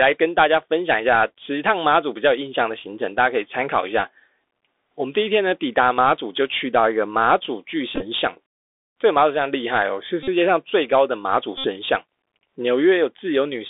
来跟大家分享一下，此趟马祖比较印象的行程，大家可以参考一下。我们第一天呢，抵达马祖就去到一个马祖巨神像，这个马祖像厉害哦，是世界上最高的马祖神像。纽约有自由女